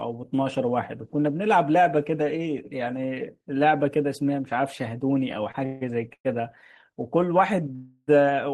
او 12 واحد وكنا بنلعب لعبة كده ايه يعني لعبة كده اسمها مش عارف شاهدوني او حاجة زي كده وكل واحد آه،